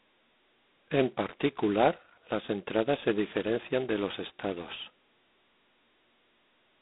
En particular, las entradas se diferencian de los estados.